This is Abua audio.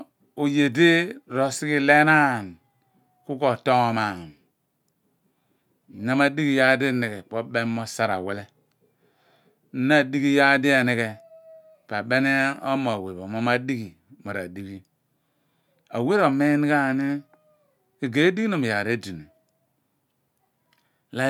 oye di ro sighe ilo enan kuko toomaan nama dighi iyaar dinighe po mem mo saar awhile na adighi iyaar die nighe po abeni omoogh we pho mo madighi awe romin gha ni egey edighinom iyaar odini ghalamo a wei